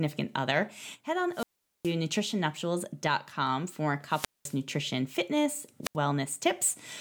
significant other, head on nutritionnuptials.com for nutrition, fitness, wellness tips,